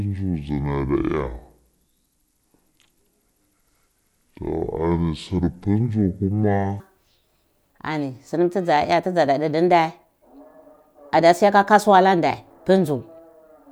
pundzu dza na da ya ta sir pundzu kuma sini tidzaya dza da ndi ndeh ada siyaka kasuwa ala ndeh pundzu